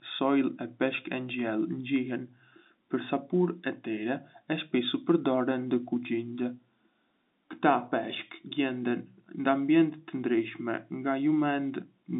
sojlë e peshk engjëll njihen për sapúrn e tyre e shpissu përdoren ndë kuzhindë. Këta peshq gjedhén ndë ambiente të ndryshme, nga lumenjtë